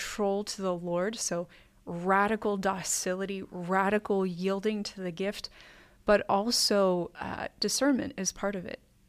control to the lord so radical docility radical yielding to the gift but also uh, discernment is part of it